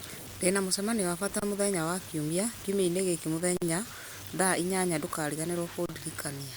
ndĩna mũcemanio wa bata mũthenya wa kiumia kiumia-inĩ gĩkĩ mũthenya thaa inyanya ndũkariganĩrwo kũndirikania